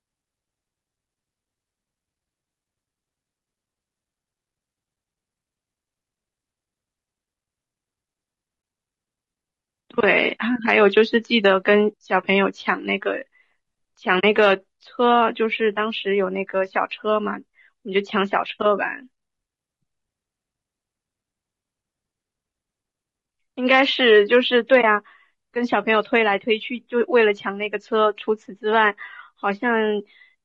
对，还有就是记得跟小朋友抢那个抢那个车，就是当时有那个小车嘛，我们就抢小车玩。应该是就是对啊，跟小朋友推来推去，就为了抢那个车。除此之外，好像